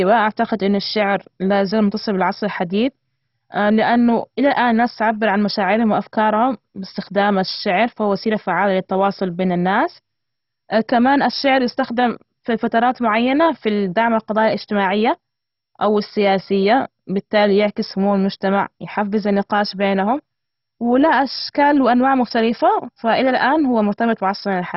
أعتقد أن الشعر لا زال متصل بالعصر الحديث لأنه إلى الآن الناس تعبر عن مشاعرهم وأفكارهم بإستخدام الشعر، فهو وسيلة فعالة للتواصل بين الناس، كمان الشعر يستخدم في فترات معينة في دعم القضايا الإجتماعية أو السياسية، بالتالي يعكس سمو المجتمع، يحفز النقاش بينهم وله أشكال وأنواع مختلفة، فإلى الآن هو مرتبط بعصرنا